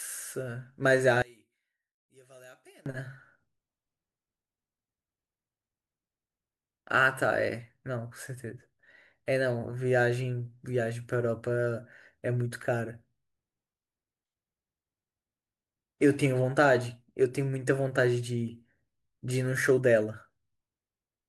Mas aí. Ia valer a pena. Ah, tá. É. Não, com certeza. É, não. Viagem. Viagem pra Europa é muito cara. Eu tenho vontade. Eu tenho muita vontade de, de ir num show dela.